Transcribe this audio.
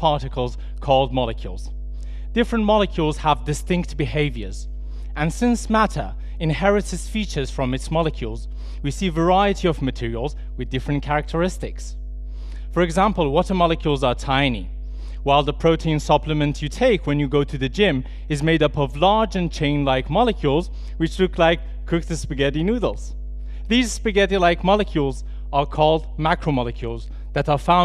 particles called molecules. Different molecules have distinct behaviors. And since matter inherits its features from its molecules, we see a variety of materials with different characteristics. For example, water molecules are tiny, while the protein supplement you take when you go to the gym is made up of large and chain like molecules, which look like cooked spaghetti noodles. These spaghetti like molecules are called macromolecules that are found